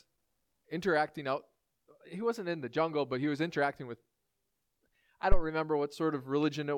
interacting out. He wasn't in the jungle, but he was interacting with. I don't remember what sort of religion it